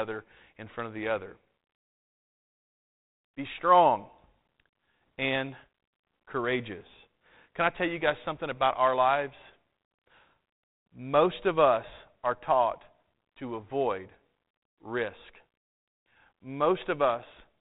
other, in front of the other. Be strong and courageous. Can I tell you guys something about our lives? Most of us are taught to avoid risk. Most of us